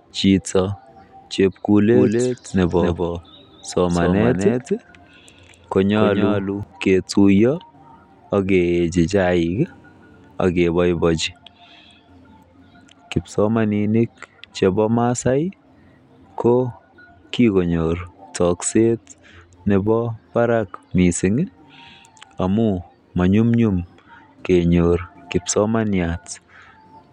chito chepkulet nebo somanet konyolu ketuiyo akeyechi chaik akeboiboji. Kipsomaninik chebo Maasai ko kikonyoor tokset nebo barak mising amu manyumnyum kenyor kipsomaniat